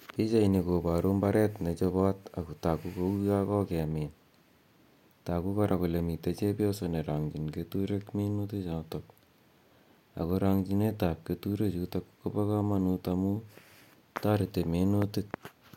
Pichaini koboru mbaret nechobot akotogu kouyo kokemin. Togu kora kole mtei chepyoso nerong'chin keturek minutichotok. Ako rong'chinetab keturechutok kobo komonut amun toreti minutik